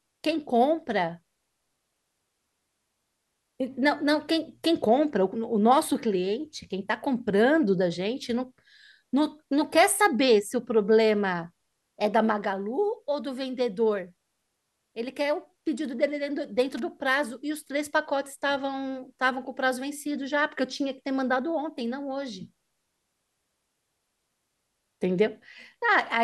Quem compra, não, não, quem, quem compra, o, o nosso cliente, quem está comprando da gente, não Não, não quer saber se o problema é da Magalu ou do vendedor. Ele quer o pedido dele dentro, dentro do prazo. E os três pacotes estavam estavam com o prazo vencido já, porque eu tinha que ter mandado ontem, não hoje. Entendeu? Ah,